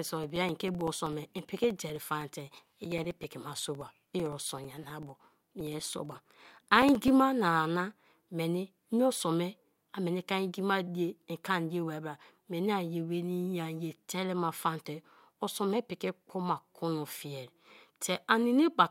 so e bia en ke boa osun meso en piki deri faan te iyeri pikima so ba; i osun nyana-a bo mie soba, ai ngi ma na na meni mie sun a meni ke ai ngima die ikan ye bai bra meni ai ye nwenii ai ye belema faan te osun me piki kuma kuno fiaar te anie nebaka